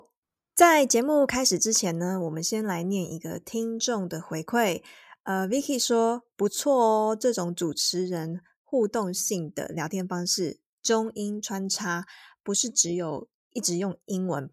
在节目开始之前呢，我们先来念一个听众的回馈。呃，Vicky 说：“不错哦，这种主持人互动性的聊天方式，中英穿插，不是只有一直用英文